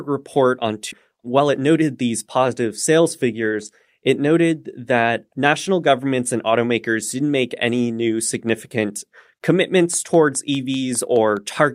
report on while it noted these positive sales figures, it noted that national governments and automakers didn't make any new significant commitments towards EVs or targets